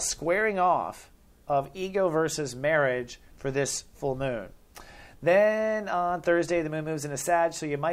squaring off of ego versus marriage for this full moon. Then on Thursday, the moon moves into Sag, so you might